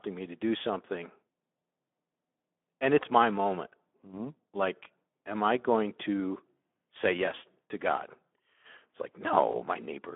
me to do something, and it's my moment. Mm-hmm. Like, am I going to say yes to God. It's like, no, my neighbor